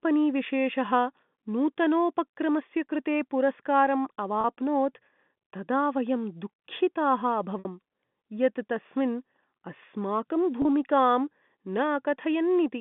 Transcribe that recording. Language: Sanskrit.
कम्पनीविशेषः नूतनोपक्रमस्य कृते पुरस्कारम् अवाप्नोत् तदा वयं दुःखिताः अभवं, यत् तस्मिन् अस्माकं भूमिकां न अकथयन्निति।